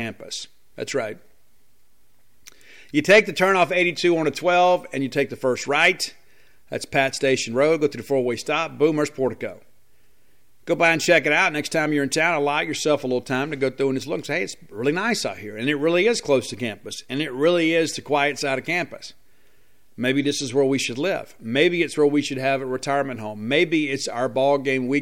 campus. That's right. You take the turn off 82 on a 12, and you take the first right. That's Pat Station Road. Go through the four way stop, Boomers Portico. Go by and check it out. Next time you're in town, allow yourself a little time to go through and just look and say, hey, it's really nice out here. And it really is close to campus. And it really is the quiet side of campus. Maybe this is where we should live. Maybe it's where we should have a retirement home. Maybe it's our ball game